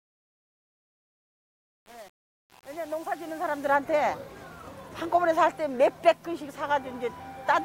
사와요. 아, 농가에서. 예. 왜냐 농사 짓는 사람들한테 한꺼번에 살 때 몇백 근씩 사가지고 이제